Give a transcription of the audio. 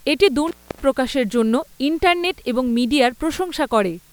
এটি দুর্নীতি প্রকাশের জন্য ইন্টারনেট এবং মিডিয়ার প্রশংসা করে।